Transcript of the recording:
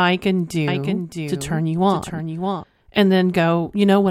I can do to turn you on? And then go, you know what